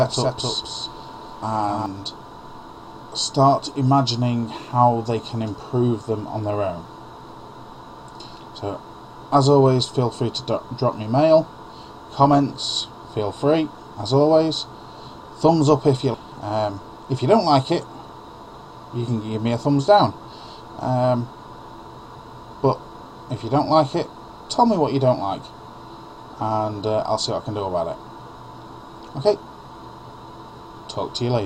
setups and start imagining how they can improve them on their own. So, as always, feel free to drop me mail, comments, feel free, as always. Thumbs up if you um, if you don't like it, you can give me a thumbs down. Um, but if you don't like it, tell me what you don't like, and uh, I'll see what I can do about it. Okay, talk to you later.